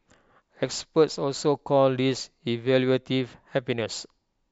experts also call this evaluative happiness